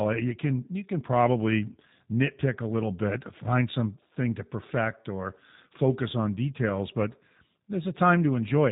uh, you can you can probably nitpick a little bit, find something to perfect or focus on details, but there's a time to enjoy